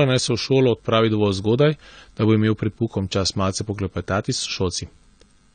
naj se v šolo odpravi dovolj zgodaj, da bo imel pred poukom čas malce poklepetati s sošolci.